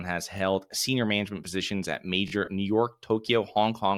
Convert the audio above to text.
has held senior management positions at major New York, Tokyo, Hong Kong,